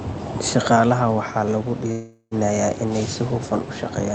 Shaqaalaha waxaa lagu dhiirigelinayaa inay si hufan u shaqeeyaan.